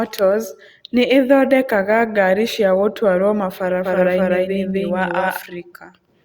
Motors nĩ ĩthondekaga ngaari cia gũtwarwo mabarabara-inĩ thĩinĩ wa Afrika.